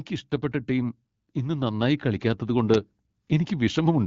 എനിക്ക് ഇഷ്ടപ്പെട്ട ടീം ഇന്ന് നന്നായി കളിക്കാത്തതുകൊണ്ട് എനിക്ക് വിഷമമുണ്ട്.